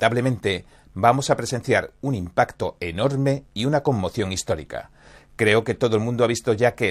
inevitablemente vamos a presenciar un impacto enorme y una conmoción histórica, Creo que todo el mundo ha visto ya que